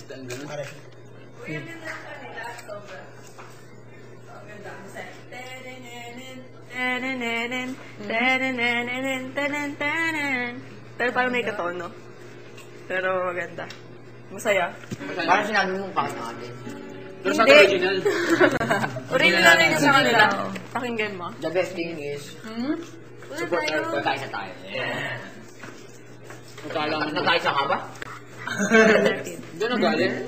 isda ang gano'n. Parang. Hmm. tanananan, tanananan, tanantanan. Pero parang may katono. Pero maganda. Masaya. Parang sinabi mo pang natin. Pero sa Hindi. original. Original rin yung sa kanila. Pakinggan mo. The best thing is, Hmm? Wala support tayo. tayo. Tayo sa tayo. Natala ka na. Natay sa ka ba? Natin. Doon ang galing.